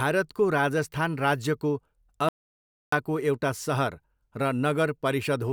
भारतको राजस्थान राज्यको जिल्लाको एउटा सहर र नगर परिषद्